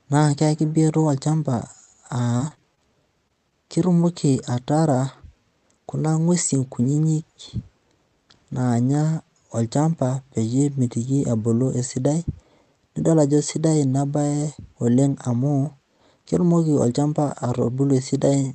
nakeaki biotisho olchamba a ketumoki ataara kuna ngwesi kutitik nanya olchamba peyie ebulu esidai, idol ajo sidai enabae oleng amu ketumoki olchamba atubulu esidai